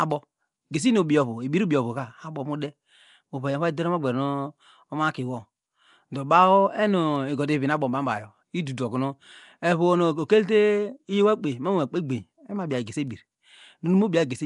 abo gesinu ubiovm ebirubiovuka abo muderu omakiwo ndo baw enuigodirinuabombanbam idudu okum erundo okelte iyow akpe ino akpegban emabrayi gesiebir nun mu ina